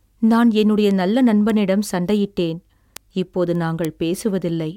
நான் என்னுடைய நல்ல நண்பனிடம் சண்டையிட்டேன், இப்போது நாங்கள் பேசுவதில்லை.